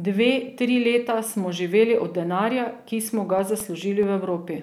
Dve, tri leta smo živeli od denarja, ki smo ga zaslužili v Evropi.